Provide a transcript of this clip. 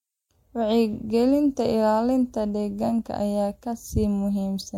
Wacyigelinta ilaalinta deegaanka ayaa ka sii muhiimsan